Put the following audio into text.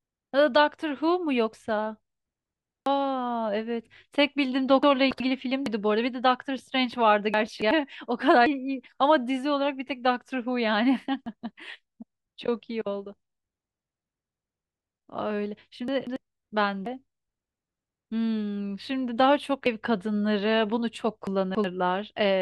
ha, Doctor Who mu yoksa? Aa evet. Tek bildiğim doktorla ilgili film oydu bu arada. Bir de Doctor Strange vardı gerçi. O kadar iyi, iyi. Ama dizi olarak bir tek Doctor Who yani. Çok iyi oldu. Öyle. Şimdi ben de. Hmm, şimdi daha çok ev kadınları bunu çok kullanırlar.